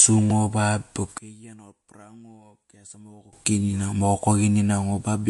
sunga ba, kopki eiqi yatnaqot par ango. ma qoqokini nango ba ba